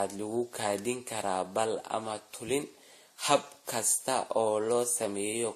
"Waxaa lagu kaydin karaa baal ama tuulin, hab kasta oo loo sameeyo,